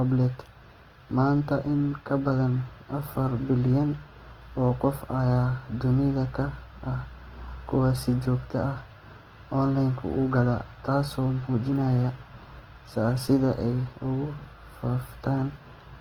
tablet. Maanta, in ka badan afar bilyan oo qof ayaa dunida ka ah kuwa si joogto ah online u gala, taasoo muujinaysa sida ay ugu faaftay